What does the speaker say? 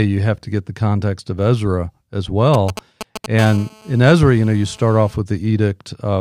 you have to get the context of Ezra as well. And in Ezra, you know, you start off with the edict of